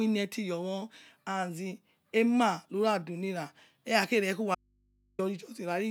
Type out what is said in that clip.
neati your wo as he ema rura du nira erakhe uradema oderurigusi rari